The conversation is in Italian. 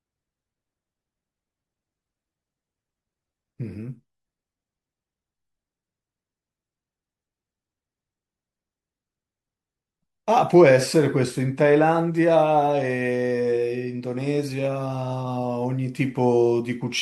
Mhm. Ah, può essere questo in Thailandia e Indonesia, ogni tipo di cucina